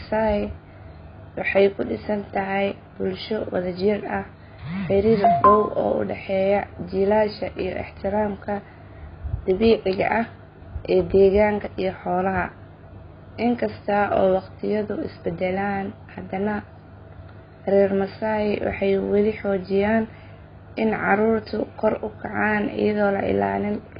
Maasai waxay ku dhisan tahay bulsho wadajir ah, xiriir dhow oo u dhexeeya jiilasha iyo ixtiraamka dabiiciga ah ee deegaanka iyo xoolaha. Inkasta oo waqtiyadu is beddeleen, haddana reer Maasai waxay weli xoojiyaan in carruurtu kor u kacaan iyadoo la